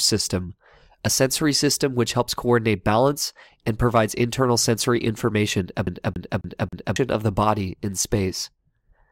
system, a sensory system which helps coordinate balance and provides internal sensory information about position of the body in space.